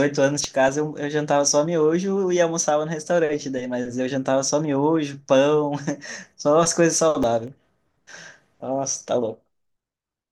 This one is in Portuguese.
anos de casa, eu, eu jantava só miojo e almoçava no restaurante daí, mas eu jantava só miojo, pão, só as coisas saudáveis. Nossa, tá louco.